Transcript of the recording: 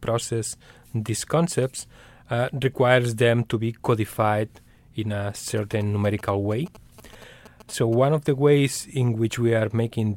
process these concepts uh, requires them to be codified in a certain numerical way. So, one of the ways in which we are making